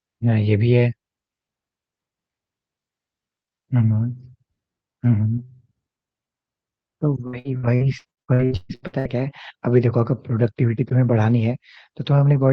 हाँ, ये भी है हम्म हम्म हम्म। तो वही वही वही चीज पता है क्या है अभी देखो अगर प्रोडक्टिविटी तुम्हें बढ़ानी है तो तुम्हें अपनी बॉडी